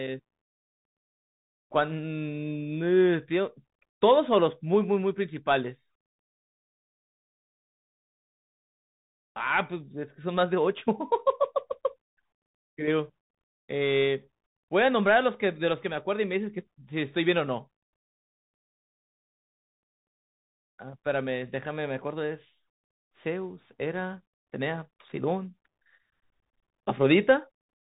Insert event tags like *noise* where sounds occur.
eh, Cuando, eh, tío, todos o los muy, muy, muy principales. Ah, pues es que son más de ocho, *laughs* creo. Eh, voy a nombrar a los que, de los que me acuerdo y me dices que si estoy bien o no. Ah, espérame, déjame, me acuerdo, es Zeus, Hera, Tenea, Poseidón, Afrodita,